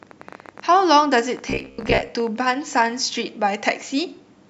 how long does it take to get to Ban San Street by taxi